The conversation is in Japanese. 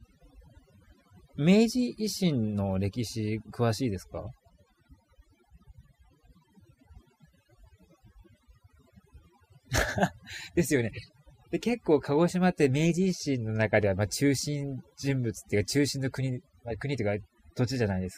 明治維新の歴史詳しいですかですよね。で、結構鹿児島って明治維新の中ではまあ中心人物っていうか中心の国、まあ、国というか土地じゃないです